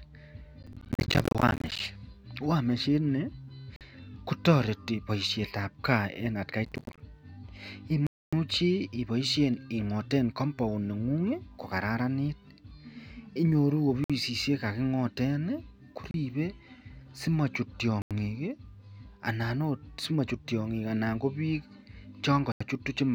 nechobe wire mesh, wire mesh inii kotoreti boishetab kaa en atkai tukul, imuche iboishen ingoten compound nengung kokararanit inyoru ofishek kakingoten koribe asimochut tiong'ik anan oot simochut tiong'ik anan ko biik chon kochutu chon